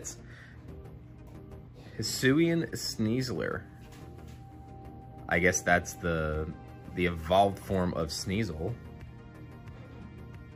Hisuian Sneasler. I guess that's the the evolved form of Sneasel.